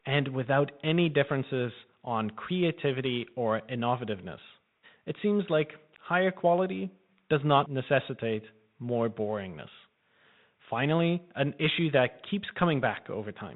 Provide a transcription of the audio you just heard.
and without any differences on creativity or innovativeness. It seems like higher quality does not necessitate more boringness. Finally, an issue that keeps coming back over time